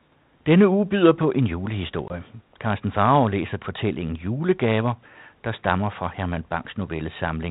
Denne uge byder på en julehistorie. Carsten Farov læser fortællingen Julegaver, der stammer fra Herman Bangs novellesamling